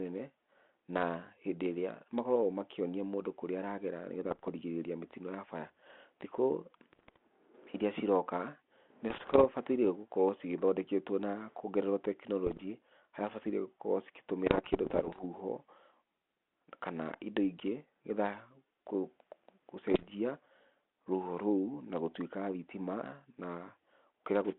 nene, na hĩndĩ ĩrĩa makoragwo makĩonia mũndũ kũrĩa aragera nĩgetha kũrigĩrĩria mĩtino ya bara. Thikũ iria ciroka nĩ cigũkorwo cibataire gũkorwo cigĩthondeketwo na kũongererwo technology harĩa cibataire gũkorwo cikĩtũmĩra kĩndũ ta rũhuho, kana indo ingĩ nĩgetha kũcenjia rũhuho rũu na gũtwĩka thitima, na gũkĩra